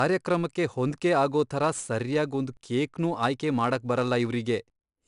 ಕಾರ್ಯಕ್ರಮಕ್ಕೆ ಹೊಂದ್ಕೆ ಆಗೋ ಥರ ಸರ್ಯಾಗ್ ಒಂದ್ ಕೇಕ್ನೂ ಆಯ್ಕೆ ಮಾಡಕ್ಬರಲ್ಲ ಇವ್ರಿಗೆ,